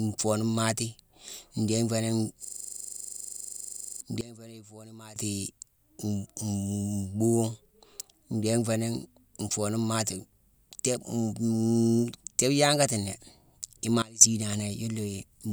nangh-b-nfoone maati, ndhééne nféé nangh-n-nfoone ndhéé nféé nangh ifooni imaati m- m- mbuugh, ndhéé nféé nangh nfoone maati-téébe téébe yangati né, imale isii naanéye yuna i